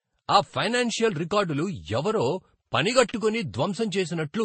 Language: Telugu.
ఆ ఫైనాన్షియల్ రికార్డులు ఎవరో పనిగట్టుకుని ధ్వంసం చేసినట్లు